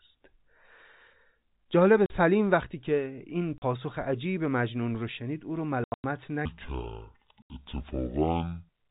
جالب سلیم وقتی که این پاسخ عجیب مجنون رو شنید او رو ملامت نکرد اتفاقا